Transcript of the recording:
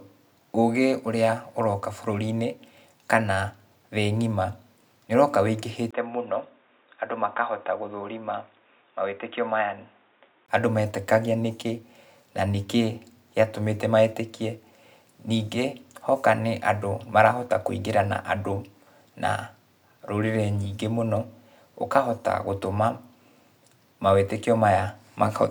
ũgĩ ũrĩa ũroka bũrũri-inĩ, kana thĩ ng'ima, nĩũroka wĩingĩhĩte mũno, andũ makahota gũthũrima, mawĩtĩkio maya andũ metĩkagia nĩkĩ, na nĩkĩĩ gĩatũmĩte metĩkie. Ningĩ, hoka nĩ andũ, marahota kũingĩrana andũ na rũrĩrĩ nyingĩ mũno, ũkahota gũtũma mawĩtĩkio maya mahote